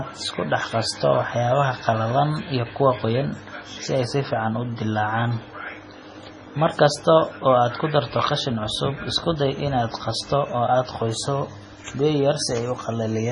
aad isku dhex qasto waxyaabaha qalalan iyo kuwa qoyan, si ay si fiican u dillaacaan. Mar kasta oo aad ku darto qashin cusub, isku day in aad qasto oo aad qoyso biyo yar si ay u qalleeyaan.